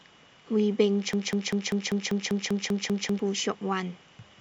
Wee Beng Khoo Seok Wan